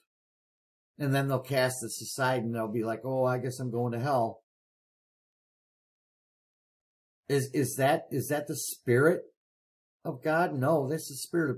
And then they'll cast this aside and they'll be like, oh, I guess I'm going to hell. Is, is that, is that the spirit of God? No, that's the spirit of